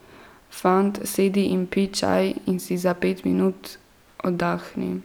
Fant, sedi in pij čaj in si za pet minut oddahni!